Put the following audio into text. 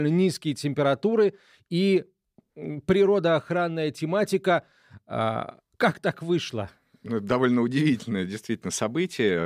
низкие температуры и природоохранная тематика. Э, как так вышло? Ну, довольно удивительное действительно событие,